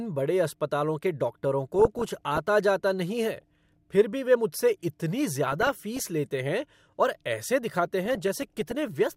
बड़े अस्पतालों के डॉक्टरों को कुछ आता जाता नहीं है, फिर भी वे मुझसे इतनी ज़्यादा फीस लेते हैं और ऐसे दिखाते हैं जैसे कितने व्यस्त